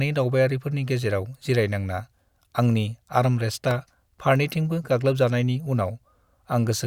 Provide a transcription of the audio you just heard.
दावबायारिफोरनि गेजेराव जिरायनांना आंनि आर्मरेस्टआ फारनैथिंबो गाग्लोबजानायनि उनाव आं